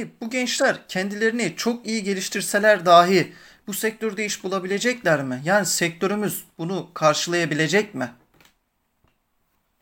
bu gençler kendilerini çok iyi geliştirseler dahi bu sektörde iş bulabilecekler mi? Yani sektörümüz bunu karşılayabilecek mi?